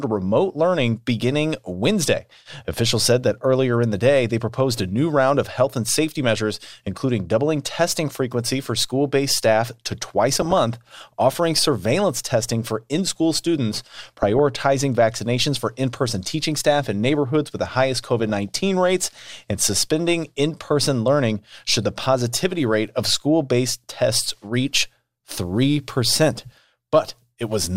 to remote learning beginning Wednesday. Officials said that earlier in the day, they proposed a new round of health and safety measures, including doubling testing frequency for school based staff to twice a month, offering surveillance testing for in school students, prioritizing vaccinations for in person teaching staff in neighborhoods with the highest COVID 19 rates and suspending in person learning should the positivity rate of school based tests reach 3%. But it was